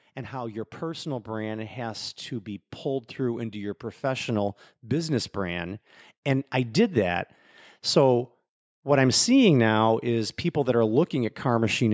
and how your personal brand has to be pulled through into your professional business brand. And I did that. So what I'm seeing now is people that are looking at Carr Machine